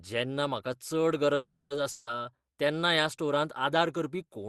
जेन्ना म्हाका चड गरज आसता तेन्ना ह्या स्टोरांत आदार करपी